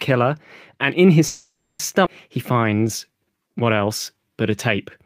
killer, and in his stomach, he finds what else but a tape.